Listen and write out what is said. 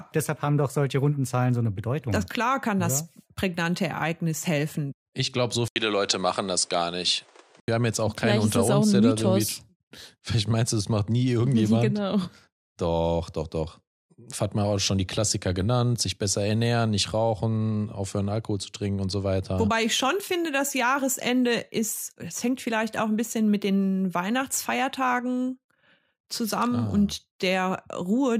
Deshalb haben doch solche runden Zahlen so eine Bedeutung. Das klar kann oder? das prägnante Ereignis helfen. Ich glaube, so viele Leute machen das gar nicht. Wir haben jetzt auch keinen unter uns, der da irgendwie. Vielleicht meinst du, das macht nie genau. irgendjemand? genau. Doch, doch, doch. Fatma auch schon die Klassiker genannt, sich besser ernähren, nicht rauchen, aufhören Alkohol zu trinken und so weiter. Wobei ich schon finde, das Jahresende ist, es hängt vielleicht auch ein bisschen mit den Weihnachtsfeiertagen zusammen ah. und der Ruhe,